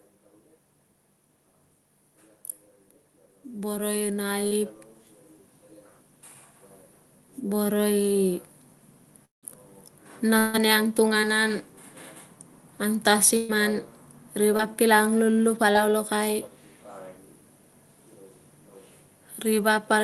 i naip boror i nas ani ang tunganan angtagiman rivap kilo anglulu palau lo kai rivap parik